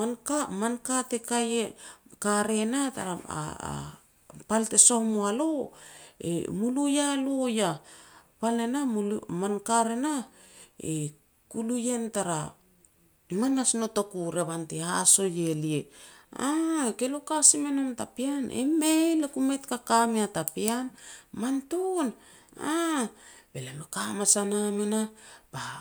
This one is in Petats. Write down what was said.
man ka man ka te kai te ka re nah tara a-a pal te soh mua lo mu lu ia lo iah?". "Pal ne nah man ka re nah ku lu yan tara, manas notoku, revan ti haso e lia." "Aah, ke lo ka si me nom ta pean?" "Mei lia ku mei taka ka mea ta pean." "Man tun", "aah." Be lam e ka hamanas a nam e nah